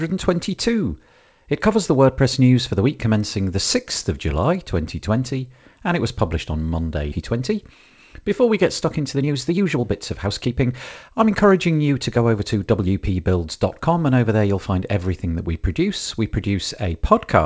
122. It covers the WordPress news for the week commencing the 6th of July 2020, and it was published on Monday, 2020. Before we get stuck into the news, the usual bits of housekeeping. I'm encouraging you to go over to wpbuilds.com and over there you'll find everything that we produce. We produce a podcast